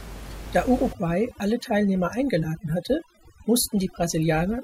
Da Uruguay alle Teilnehmer eingeladen hatte, mussten die Brasilianer